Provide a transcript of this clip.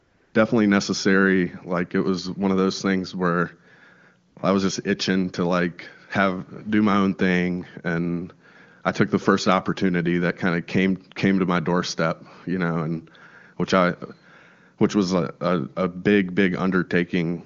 definitely necessary. Like it was one of those things where I was just itching to like have do my own thing and I took the first opportunity that kind of came came to my doorstep, you know, and which I which was a, a, a big big undertaking.